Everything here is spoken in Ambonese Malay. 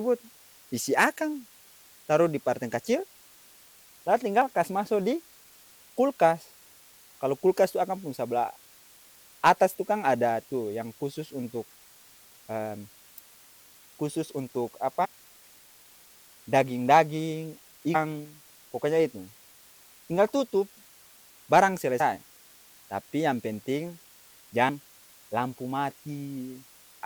isi akang taru di parteng kacil la tinggal kas maso di kulkas kalo kulkas tu akang pung sabla atas tu kang ada tu yang kusus untuk kusus untuk apa? Daging-daging, ikang, poko nya itu tinggal tutup barang selesai, tapi yang penting jang lampu mati